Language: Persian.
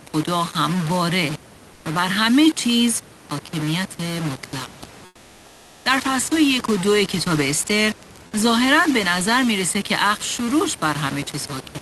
خدا هم واره و بر همه چیز حاکمیت مطلق داره. در های یک و دو کتاب استر ظاهرا به نظر میرسه که اخ شروش بر همه چیز حاکمه.